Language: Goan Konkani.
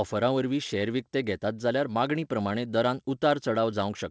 ऑफरा वरवीं शेअर विकते घेतात जाल्यार मागणी प्रमाणें दरांत उतार चडाव जावंक